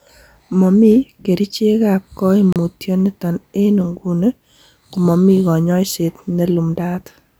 Momi kerichekab koimutioniton ago nguni komomi konyoiset nelumdaat.